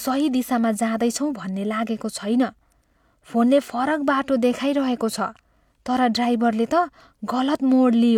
सही दिशामा जाँदैछौँ भन्ने लागेको छैन। फोनले फरक बाटो देखाइरहेको छ तर ड्राइभरले त गलत मोड लियो।